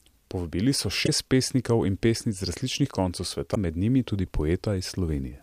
Povabili so šest pesnikov in pesnic z različnih koncev sveta, med njimi tudi poeta iz Slovenije.